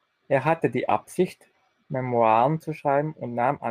Er hatte die Absicht, Memoiren zu schreiben, und nahm an